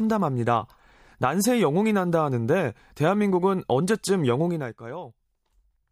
참담합니다. 난세 영웅이 난다 하는데 대한민국은 언제쯤 영웅이 날까요?